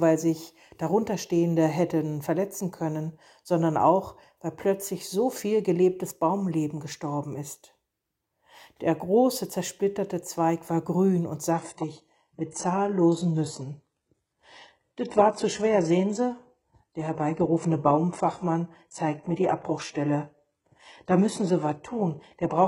weil sich darunterstehende hätten verletzen können, sondern auch, weil plötzlich so viel gelebtes Baumleben gestorben ist. Der große zersplitterte Zweig war grün und saftig mit zahllosen Nüssen. Das war zu schwer, sehen Sie? Der herbeigerufene Baumfachmann zeigt mir die Abbruchstelle. Da müssen Sie was tun, der braucht